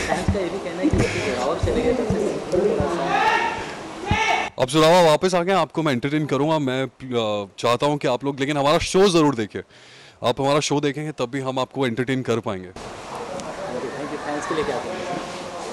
अब जुरावा वापस आ गए आपको मैं एंटरटेन करूँगा मैं चाहता हूँ कि आप लोग लेकिन हमारा शो ज़रूर देखें आप हमारा शो देखेंगे तब भी हम आपको एंटरटेन कर पाएंगे